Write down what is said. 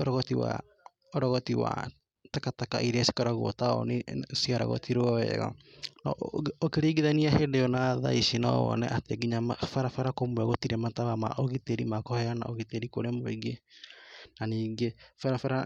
ũrogoti wa takataka irĩa cikoragwo taũni cia thondekirwe wega. Ũkĩringithania hĩndĩ ĩyo na thaa ici no wone atĩ nginya barabara kũmwe gũtirĩ matawa ma ũgitĩri makoheana ũgitĩri kũrĩ mũingĩ na ningĩ barabara